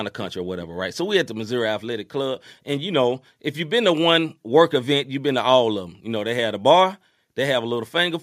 or country or whatever, right? So we at the Missouri Athletic Club, and you know, if you've been to one work event, you've been to all of them. You know, they had a bar, they have a little finger